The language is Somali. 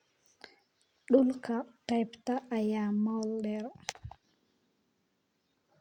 Dhulka qaybtee ayaa mool dheer